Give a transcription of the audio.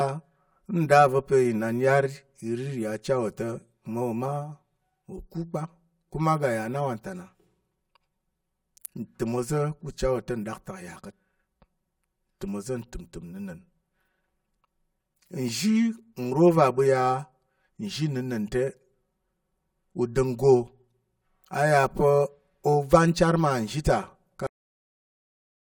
nda va̱ pe inan a yar iriri acha wo te mmawo ma o kú kpa, kuma aga yà wanta na ntəm oza̱ ku ucha wo. Te nɗaktak yà ka̱t ntəm oza̱ ntəmtəm nnəna̱n nzhi nro va̱ ɓu ya nzhi nnəna̱n te udanggo a ya pa̱ ovanchar ma ya ka̱ nzhi ta ka̱